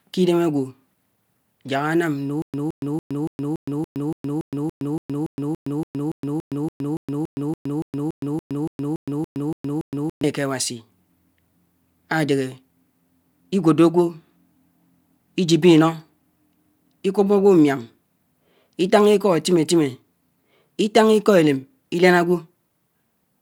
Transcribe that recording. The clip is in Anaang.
ke idem ágwò ják ánám né ákè Awasi ádèhè, igwòdò ágwò, iyipoe innó, ikùpó ágwò mbiám, itaña ikó átimè átimè itaña ikó élem idián ágwò.